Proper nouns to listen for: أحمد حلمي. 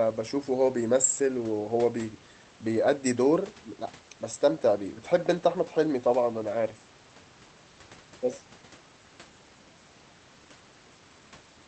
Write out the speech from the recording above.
بشوفه وهو بيمثل وهو بي بيأدي دور لا بستمتع بيه بتحب انت احمد حلمي طبعا انا عارف بس